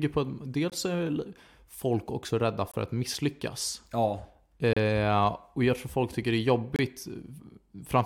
på att dels är folk också rädda för att misslyckas. Ja. Eh, och jag tror folk tycker det är jobbigt,